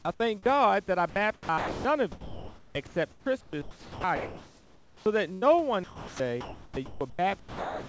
I thank God that I baptized none of you except Crispus and Gaius, so that no one can say that you were baptized